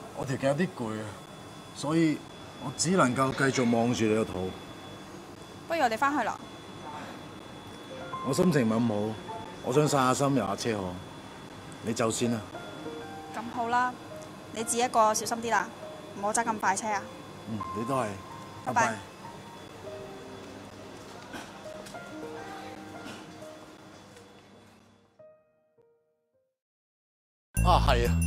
我條颈有啲攰啊，所以我只能夠繼續望住你個肚。不如我哋翻去啦。我心情唔系咁好，我想散下心，游下车行。你走先啦。咁好啦，你自己一個小心啲啦，唔好揸咁快車啊。嗯，你都係。拜拜。啊，係啊，